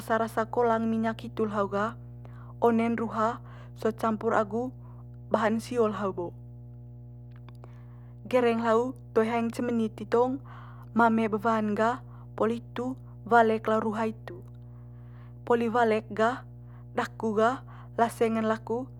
rasa rasa kolang minyak hitu le hau gah one'n ruha sot campur agu bahan sio le hau bo. Gereng le hau toe haeng ce menit i tong mame be wan gah poli hitu walek le hau ruha hitu. Poli walek gah daku gah laseng'n laku